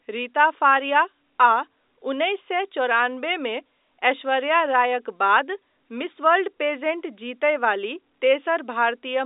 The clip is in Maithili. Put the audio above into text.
रीता फारिया आ उन्नैस सए चौरानबेमे ऐश्वर्या रायक बाद मिस वर्ल्ड पेजेंट जीतय बाली तेसर भारतीय